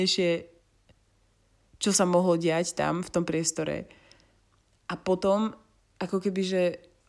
čo sa mohlo diať tam v tom priestore. A potom, ako keby, že